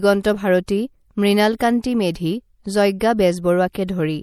দিগন্ত ভাৰতী মৃণালকান্তি মেধি যজ্ঞা বেজবৰুৱাকে ধৰি